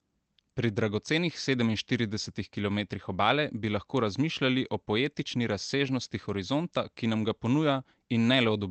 Pri dragocenih sedeminštiridesetih kilometrih obale bi lahko razmišljali o poetični razsežnosti horizonta, ki nam ga ponuja, in ne le o